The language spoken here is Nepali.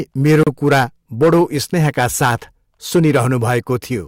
मेरो कुरा बढो स्नेहका साथ सुनिरहनुभएको थियो।